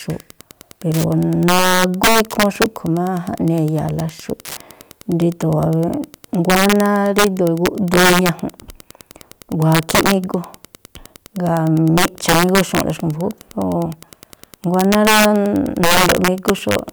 xu̱u̱ꞌ, pero nagú má ikhúún xúꞌkhui̱ má jaꞌnii e̱ya̱a̱la xu̱ꞌ ríndo̱o nguáná ríndo̱o igúꞌdoo ñajunꞌ. Wakhíꞌ má igú jngáa̱ miꞌcha̱ má igúxu̱u̱ꞌlo xkui̱ mbu̱júúꞌ. O̱ nguáná rá, po nando̱ꞌ má ígú xóóꞌ